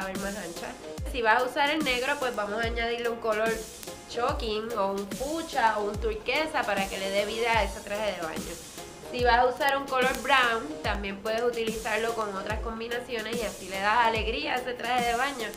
a ver más ancha. Si vas a usar el negro, pues vamos a añadirle un color shocking o un pucha o un turquesa para que le dé vida a ese traje de baño. Si vas a usar un color brown, también puedes utilizarlo con otras combinaciones y así le das alegría a ese traje de baño